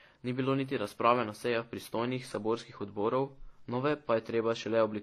Ni bilo niti razprave na sejah pristojnih saborskih odborov, nove pa je treba šele